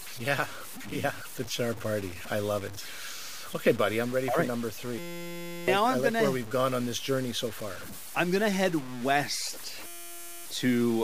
Yeah, mm. yeah, the char party. I love it. Okay, buddy, I'm ready All for right. number three. now like, I'm like gonna where we've gone on this journey so far. I'm gonna head west to